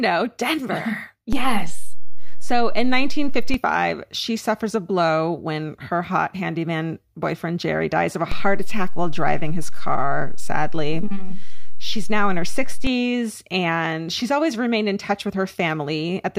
know, Denver. Yes. So in 1955, she suffers a blow when her hot handyman boyfriend Jerry dies of a heart attack while driving his car, sadly. Mm-hmm. She's now in her 60s and she's always remained in touch with her family. At